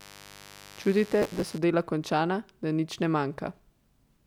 Čutite, da so dela končana, da nič ne manjka?